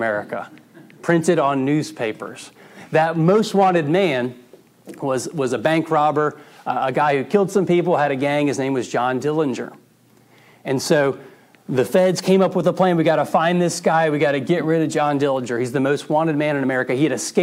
America printed on newspapers. That most wanted man was, was a bank robber, uh, a guy who killed some people, had a gang. His name was John Dillinger. And so the feds came up with a plan. We got to find this guy. We got to get rid of John Dillinger. He's the most wanted man in America. He had escaped